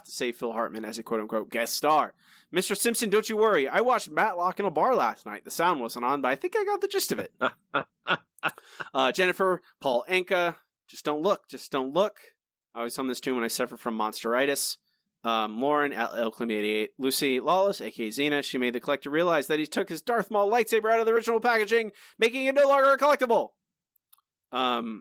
to say Phil Hartman as a quote unquote guest star. Mr. Simpson, don't you worry. I watched Matlock in a bar last night. The sound wasn't on, but I think I got the gist of it. uh, Jennifer, Paul Anka, just don't look, just don't look. I always on this tune when I suffer from monsteritis. Um, Lauren at El 88 Lucy Lawless, aka Xena, she made the collector realize that he took his Darth Maul lightsaber out of the original packaging, making it no longer a collectible. Um,